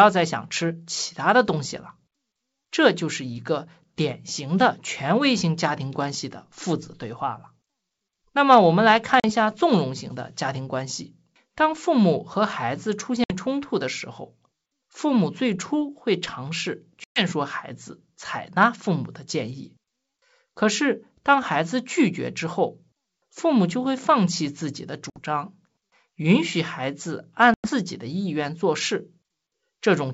要再想吃其他的东西了。”这就是一个典型的权威型家庭关系的父子对话了。那么，我们来看一下纵容型的家庭关系。当父母和孩子出现冲突的时候，父母最初会尝试劝说孩子采纳父母的建议。可是，当孩子拒绝之后，父母就会放弃自己的主张，允许孩子按自己的意愿做事。这种